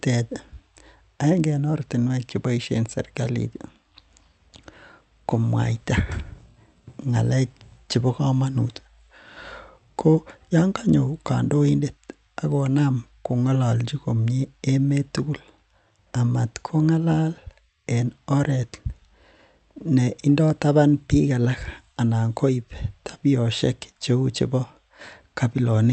nitet akenge en ortinwek cheboishen serikalit komwaita, ngalek chebokomonut, ko yoon konyo kondoindet ak konam kong]ololchi komnye emet tukul amat kongalal en oreet neindo taban biik alak anan koib tabioshek cheu chebo kabilonik